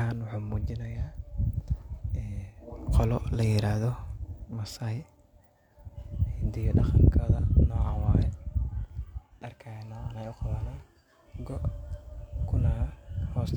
wuxuu muujinayaa, ee, qolo la yiraahdo Maasai. Diyaarka nooca waaye dharkaana ay u qabanay. Goo kuna hoosta